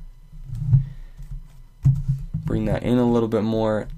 Bring that in a little bit more